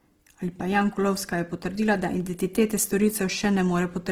Jankulovska je poudarila, da identitete storilcev še ne more